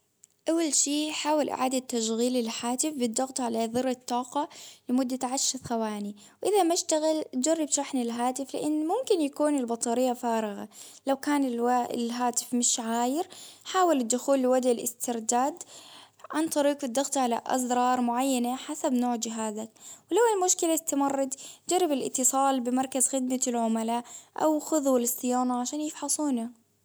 أول شي حاول إعادة تشغيل الهاتف بالضغط على زر الطاقة لمدة عشر ثواني، وإذا ما إشتغل جرب شحن الهاتف لأن ممكن يكون البطارية فارغة، لو كان ال-الهاتف مش عاير، حاول الدخول لوضع الإسترداد، عن طريق الضغط على أزرار معينة حسب نوع جهازك ،لو المشكلة إستمرت قرب الإتصال بمركز خدمة العملاء، أو خذه صيانة عشان يفحصونه.